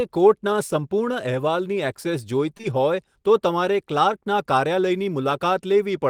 કોર્ટના સંપૂર્ણ અહેવાલની ઍક્સેસ જોઈતી હોય, તો તમારે ક્લાર્કના કાર્યાલયની મુલાકાત લેવી